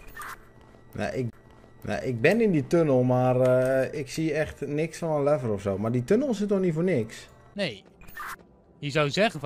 Nou, ik ben in die tunnel, maar eh, ik zie echt niks van een lever of zo. Maar die tunnel zit toch niet voor niks? Nee. Je zou zeggen